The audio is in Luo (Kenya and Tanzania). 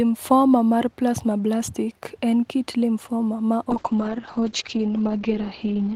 Limfoma mar plasmablastik en kit limfoma ma ok mar Hodgkin mager ahinya.